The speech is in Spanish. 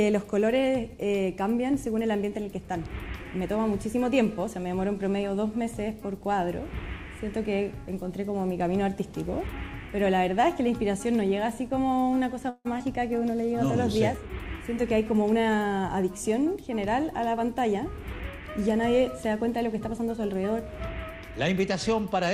los colores eh, cambian según el ambiente en el que están. Me toma muchísimo tiempo, o sea, me demoro en promedio dos meses por cuadro. Siento que encontré como mi camino artístico. Pero la verdad es que la inspiración no llega así como una cosa mágica que uno le llega todos los días. Siento que hay como una adicción general a la pantalla y ya nadie se da cuenta de lo que está pasando a su alrededor. La invitación para